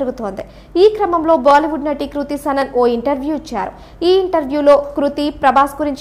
జరుగుతోంది ఈ క్రమంలో బాలీవుడ్ నటి కృతి సనన్ ఓ ఇంటర్వ్యూ ఇచ్చారు ఈ ఇంటర్వ్యూలో కృతి ప్రభాస్ గురించి